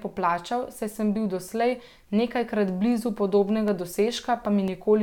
poplačal, saj sem bil doslej nekajkrat blizu podobnega dosežka, pa mi nikoli